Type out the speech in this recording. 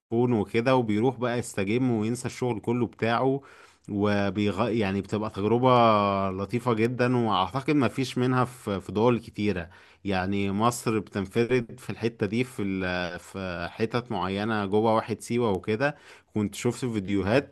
وكده وبيروح بقى يستجم وينسى الشغل كله بتاعه وبيغ... يعني بتبقى تجربة لطيفة جدا واعتقد ما فيش منها في في دول كتيرة يعني مصر بتنفرد في الحتة دي في ال... في حتت معينة جوه واحد سيوة وكده كنت شفت فيديوهات